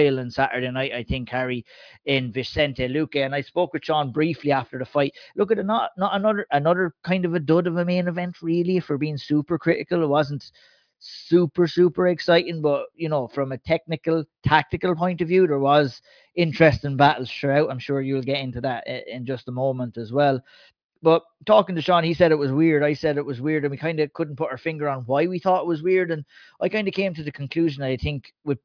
on Saturday night, I think, Harry, in Vicente Luque. And I spoke with Sean briefly after the fight. Look at it, not not another another kind of a dud of a main event, really, for being super critical. It wasn't super, super exciting, but you know, from a technical, tactical point of view, there was interesting battles throughout. I'm sure you'll get into that in just a moment as well. But talking to Sean, he said it was weird. I said it was weird, and we kind of couldn't put our finger on why we thought it was weird. And I kind of came to the conclusion I think with